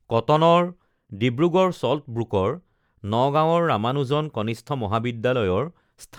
কটনৰ ডিব্ৰুগড় চল্ট ব্ৰুকৰ নগাঁৱৰ ৰামানুজন কনিষ্ঠ মহাবিদ্যালয়ৰ